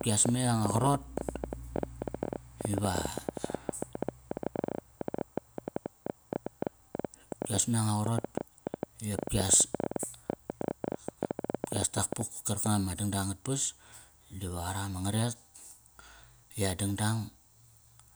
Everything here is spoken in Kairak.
as me anga qarot qarot, iva, ki as me anga qarot di opkias, opkias takpuk pat karkanga ama dangdang angat pas diva qarak ama ngarek, i a dangdang.